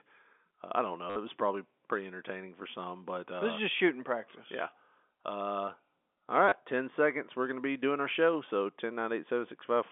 Uh, I don't know. It was probably pretty entertaining for some, but uh, this is just shooting practice. Yeah. Uh, all right, 10 seconds. We're going to be doing our show. So 10, 9, 8, 7, 6, 5,